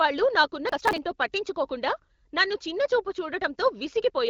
ఉన్నవాళ్ళు నాకున్న కష్టాలేంటో పట్టించుకోకుండా, నన్ను చిన్నచూపు చూడటంతో విసిగిపోయాను.